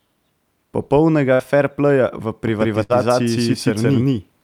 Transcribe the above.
Popolnega ferpleja v privatizaciji sicer ni.